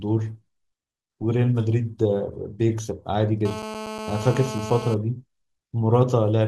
الدور وريال مدريد آه، بيكسب عادي جدا انا فاكر في الفترة دي موراتا لعب